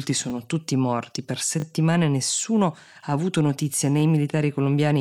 sono tutti morti, per settimane nessuno ha avuto notizia né i militari colombiani